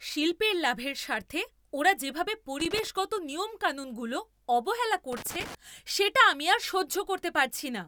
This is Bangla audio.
শিল্পের লাভের স্বার্থে ওরা যেভাবে পরিবেশগত নিয়মকানুনগুলো অবহেলা করছে সেটা আমি আর সহ্য করতে পারছি না।